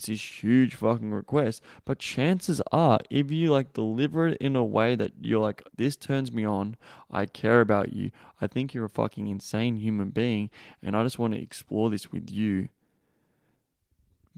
this huge fucking request, but chances are, if you like deliver it in a way that you're like, this turns me on, I care about you, I think you're a fucking insane human being, and I just want to explore this with you,